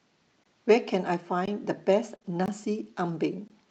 Where Can I Find The Best Nasi Ambeng